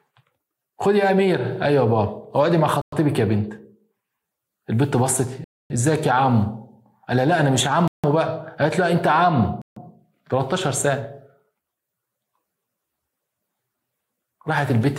خد يا امير ايوه يا بابا اقعدي مع خطيبك يا بنت البنت بصت ازيك يا عمو قال لا انا مش عمو بقى قالت له انت عمو 13 سنة راحت البت